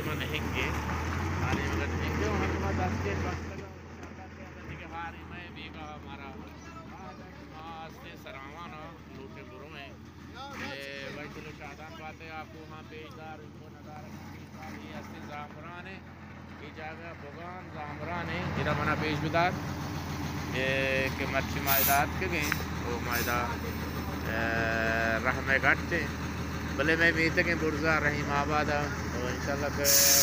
ہاری میں بھی ہمارا سرامان گرو کے گرو ہیں بسان بات ہے آپ کو وہاں پیش دار ان کو نگار زامرا نے کہ جا گیا بھگوان زامران ہے جرمنہ پیش بدار کے مچھلی مجادات کے گئے وہ مجھا رحم گٹھ تھے بھلے میں بھی تک برزا رہی ماں ان شاء اللہ